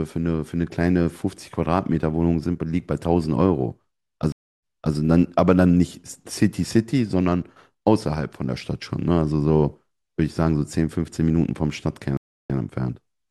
für eine, für eine kleine 50 Quadratmeter Wohnung sind, liegt bei 1000 Euro. Also dann, aber dann nicht City City, sondern außerhalb von der Stadt schon. Ne? Also so, würde ich sagen, so 10, 15 Minuten vom Stadtkern entfernt.